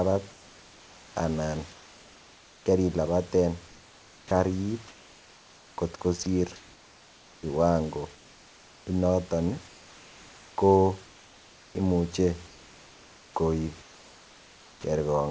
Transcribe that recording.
anan karilabaten kariit kot kosiir kiwango inoton iih ko imuche koib kergonget